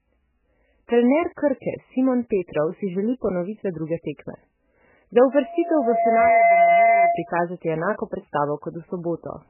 Trener Krke Simon Petrov si želi ponovitve druge tekme: "Za uvrstitev v finale bomo morali prikazati enako predstavo kot v soboto.